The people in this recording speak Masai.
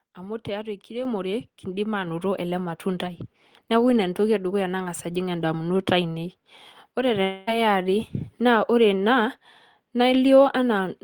amu tiatua enkiremore kiindim anoto ele matundai, neeku iina entoki e dukuya nang'asa ajing' ndamunot ainei. Ore tenkai e are naa ore ena nelio enaa